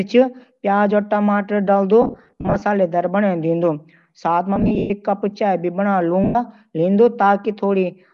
मिर्च, प्याज और टमाटर डालके मसालेदार बना दूंगा। साथ में एक कप चाय भी बना लूंगा, ताकि थोड़ी